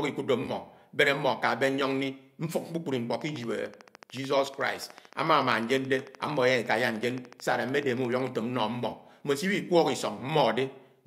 ámọ. Bén ámọ ka bén ñyóng ñli, fuk kpúkprú ñkpó kiyip A Jsisos Christ. Ámà ámá ñjeñdé m̃mo elakáyá ñjeñ sádè mmẽ démé úwìóng ùtóm ñnó ammọ. Mbón